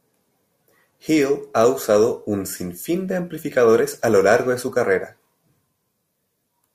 Hill ha usado un sin fin de amplificadores a lo largo de su carrera.